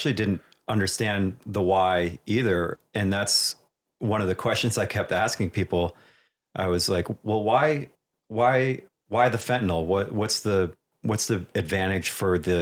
actually didn't understand the why either, and that's one of the questions I kept asking people. I was like, well, why why why the fentanyl? What what's the what's the advantage for the